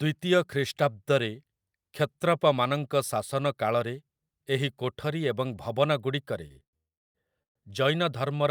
ଦ୍ୱିତୀୟ ଖ୍ରୀଷ୍ଟାବ୍ଦରେ କ୍ଷତ୍ରପମାନଙ୍କ ଶାସନ କାଳରେ ଏହି କୋଠରୀ ଏବଂ ଭବନଗୁଡ଼ିକରେ ଜୈନଧର୍ମର